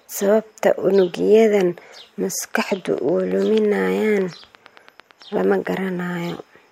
sababta unugyadan maskaxdu u luminayaan lama garanayo.